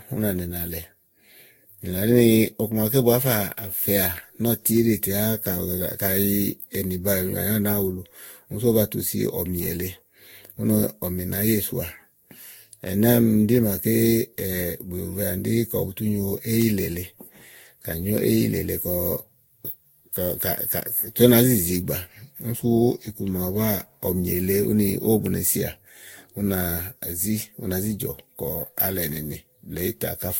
ú nà nene alɛ. Nìlɔ ɖi ni ɔkumàa ké bu wà fà fɛà nɔ́ɔ̀ti éle tè tè yà kayi éní baàyu nyoà yá ù nàáa wulu. Kíni sú ba tu si ɔ̀mì éle úni ɔmi nàá ye soà. Ɛnɛ́ àámi ɖi bùyòvoè ànì ɖí kɔ bu tú nyo éyìlè lèe, ká nyó éyìlè lèe ɖɛ́ɛ ètè ú nàá zì zi gbàa úni sú iku lɔ búáá ɔ̀mì èle ówó be sibìà, ú nà zì jɔ̀ alɛ nèene, blɛ́ɛ ìyizà ká